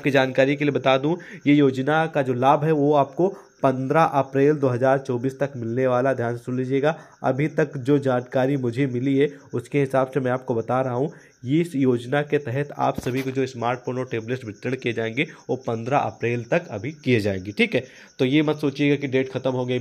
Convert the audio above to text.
आपकी जानकारी के लिए बता दूं ये योजना का जो लाभ है वो आपको 15 अप्रैल 2024 तक मिलने वाला ध्यान सुन लीजिएगा अभी तक जो जानकारी मुझे मिली है उसके हिसाब से मैं आपको बता रहा हूँ ये इस योजना के तहत आप सभी को जो स्मार्टफोन और टेबलेट वितरण किए जाएंगे वो पंद्रह अप्रैल तक अभी किए जाएंगे ठीक है तो ये मत सोचिएगा कि डेट खत्म हो गई